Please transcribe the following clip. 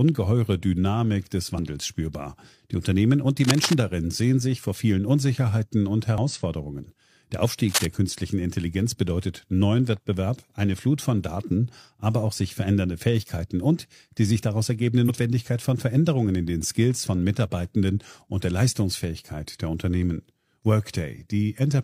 ungeheure Dynamik des Wandels spürbar. Die Unternehmen und die Menschen darin sehen sich vor vielen Unsicherheiten und Herausforderungen. Der Aufstieg der künstlichen Intelligenz bedeutet neuen Wettbewerb, eine Flut von Daten, aber auch sich verändernde Fähigkeiten und die sich daraus ergebende Notwendigkeit von Veränderungen in den Skills von Mitarbeitenden und der Leistungsfähigkeit der Unternehmen. Workday, die